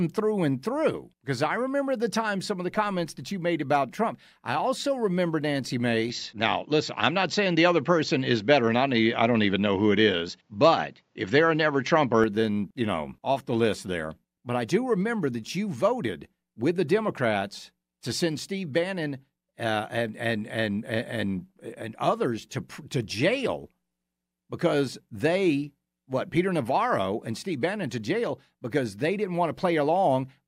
through and through. Because I remember the time some of the comments that you made about Trump. I also remember Nancy Mace. Now, listen, I'm not saying the other person is better, and I, I don't even know who it is. But if they're a never Trumper, then, you know, off the list there. But I do remember that you voted with the Democrats to send Steve Bannon and, and, and, and, and others to, to jail because they what Peter Navarro and Steve Bannon to jail because they didn't want to play along